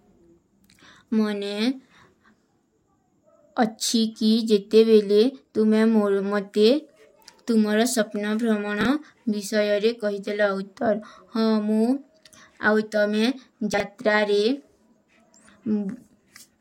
ମନେ ଅଚ୍ଛୀ କୀ ଜେତେ ବେଲେ ତୁମ୍ହେ ମୋର ମତେ ତୁମ୍ହରା ସପ୍ନା ଭ୍ରାମନା ଵିଶଯାରେ କହିତେ ଲାଊତର ହାମୂ ଆଉତମେ ଜାତ୍ରାରେ